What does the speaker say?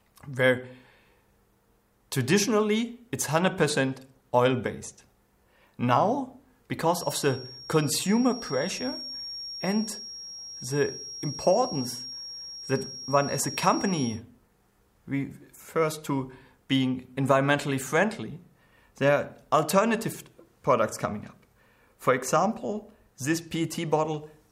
where traditionally it's 100% oil-based. Now, because of the consumer pressure and the importance that one as a company refers to being environmentally friendly, there are alternative products coming up. For example, this PET bottle